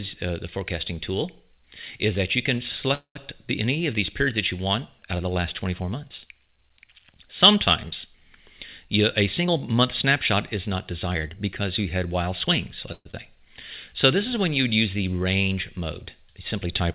is uh, the forecasting tool is that you can select the, any of these periods that you want out of the last 24 months. Sometimes you, a single month snapshot is not desired because you had wild swings, let's say. So this is when you would use the range mode. You simply type